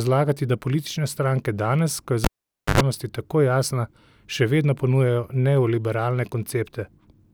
razlagati, da politične stranke danes, ko je javnosti tako jasna, še vedno ponujajo neoliberalne koncepte?